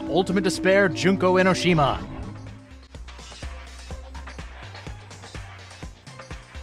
Ultimate Despair Junko Enoshima.